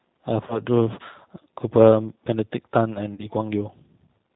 Alfred Duff Cooper annedict Tan and Kuan Yew